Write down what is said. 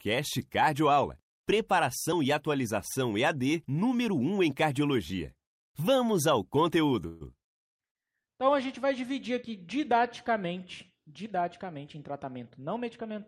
podcast Cardio Aula. Preparação e atualização EAD número 1 em cardiologia. Vamos ao conteúdo. Então a gente vai dividir aqui didaticamente, didaticamente em tratamento não medicamentoso,